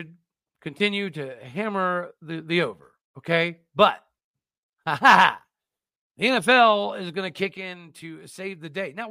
continue to hammer the, the over. Okay. But The NFL is going to kick in to save the day. Now,